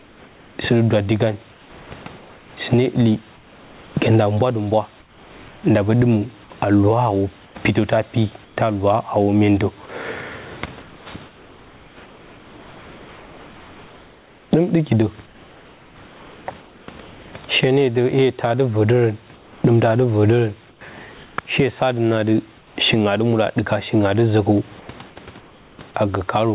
sɨtɨ-dwatt kan, sɨne ɨli gə nda mbwa dɨ mbwa nda ɓə dɨmə a lɨwa hawa pitə ta pii ta lɨwa hawo myentə ɗton ɗɨki də shee nee də iye taa adi vərdər əni shi sadə nə anə satə adɨ shingɨn adi muɗə aɗɨka, shingɨn adɨ zə kəw agə